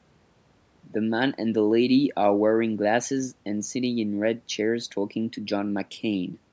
The man and the lady are wearing glasses and sitting in red chairs talking to John McCain